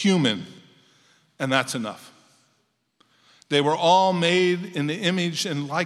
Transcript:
human, and that's enough. They were all made in the image and